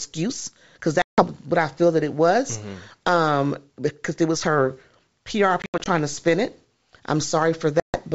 excuse because that's what I feel that it was. Mm-hmm. Um, because it was her PR people trying to spin it. I'm sorry for that. But